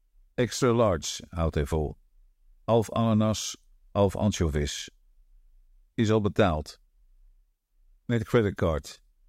Extra large, houdt hij vol. Half ananas, half anchovis. Is al betaald. Met creditcard.